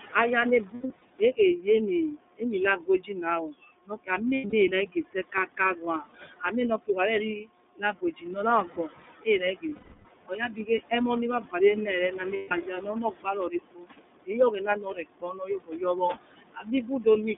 yeni̱ languagina who̱ no̱r kia amienerege zekaja wa̱ emieniokia ukha rere rio languagi nor raorgbov eregeze oyagbighe emoh ni̱wa̱ vare̱ ne̱rena or nor gbarorekpo iyor oghena nor kpa